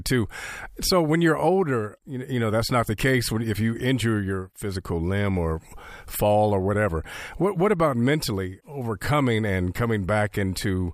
too. So when you're older, you know, that's not the case. When if you injure your physical limb or fall or whatever, what what about mentally overcoming and coming back into